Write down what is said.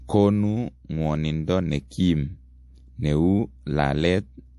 Koonu ng'wonindo nekiim, neuu laleet